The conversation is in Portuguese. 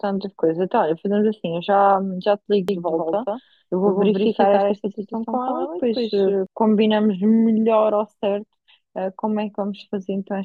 outras coisas. Então, olha, fazemos assim, eu já, já te ligo de volta, eu vou verificar esta situação com ela e depois eh, combinamos melhor ao certo eh, como é que vamos fazer então